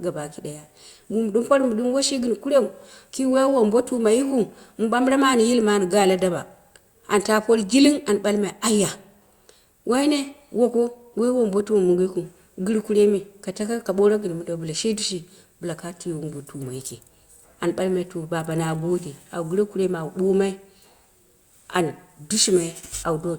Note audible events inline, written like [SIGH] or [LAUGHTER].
gabaki daya, mum ɗɨm pormi ɗɨm ɗɨm woshi gɨn kurau ki woi wombotuma yikɨu mɓam bɨran an yilma an ga la daɓa an ta por jiling an ɓalmai aya a waine woko woi wombo tuma mongo yikiu gɨr kur ei me tako ka ɓooro gɨn mindaw bila she dushe bila ka tuni wombotuma yiki. An ɓalmai to baba na gode, gore kure mɨ awu ɓoomai an dushi mai [NOISE] awu do.